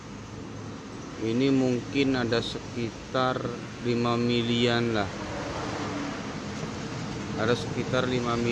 ini mungkin ada sekitar 5 milian lah ada sekitar 5